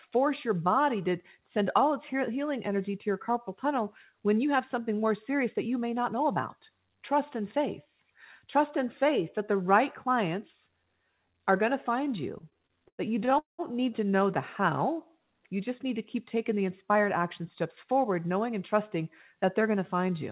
force your body to send all its he- healing energy to your carpal tunnel when you have something more serious that you may not know about. Trust and faith. Trust and faith that the right clients are going to find you, that you don't need to know the how you just need to keep taking the inspired action steps forward, knowing and trusting that they're going to find you.